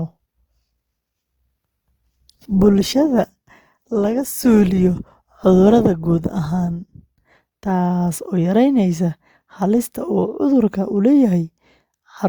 bulshada laga suuliyo cudurka guud ahaan, taasoo yareynaysa halista uu cudurka u leeyahay